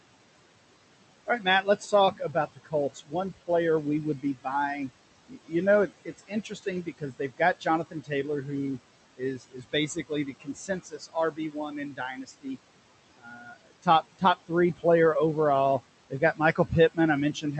All right, Matt, let's talk about the Colts. One player we would be buying. You know, it's interesting because they've got Jonathan Taylor, who is is basically the consensus RB one in Dynasty. Uh, top top three player overall. They've got Michael Pittman. I mentioned having